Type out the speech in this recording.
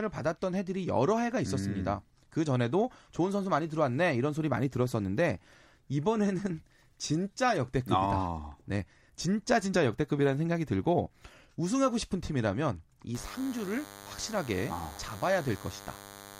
받았던 해들이 여러 해가 있었습니다. 음. 그 전에도 좋은 선수 많이 들어왔네 이런 소리 많이 들었었는데 이번에는 진짜 역대급이다. 아. 네. 진짜 진짜 역대급이라는 생각이 들고 우승하고 싶은 팀이라면 이 상주를 확실하게 아. 잡아야 될 것이다.